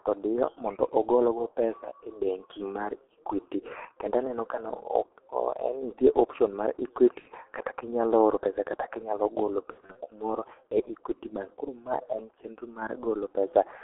diyo ,mondo ogolgo pesa e bengi mar Equity. Kendo aneno ka nitie option mar Equity kata ka inyalo oro pesa kata kinyalo golo pesa kumoro e Equity bank. Koro ma en chienro mar golo pesa,